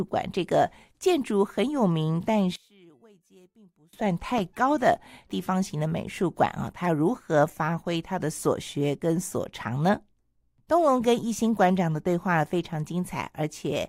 馆这个建筑很有名，但是位阶并不算太高的地方型的美术馆啊，他如何发挥他的所学跟所长呢？东龙跟一心馆长的对话非常精彩，而且